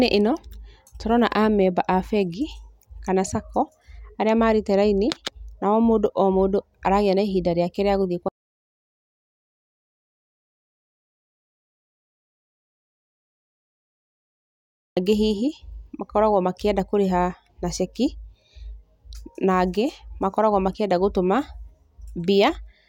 ĩno, tũrona amemba a bengi, kana Sacco arĩa marĩte raini, na o mũndũ o mũndũ aragĩa na ihinda rĩake rĩa gũthiĩ nangĩ hihi makoragwo makĩenda kũrĩha na ceki, nangĩ makoragwo makĩenda gũtũma mbia